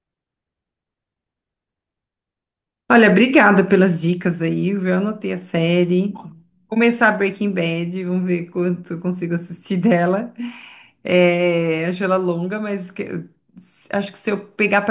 Olha, obrigada pelas dicas aí, viu? Eu anotei a série. Começar Breaking Bad, vamos ver quanto eu consigo assistir dela. É, acho ela longa, mas que- acho que se eu pegar para